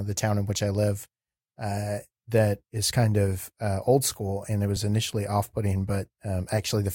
the town in which I live uh, that is kind of uh, old school, and it was initially off putting, but um, actually the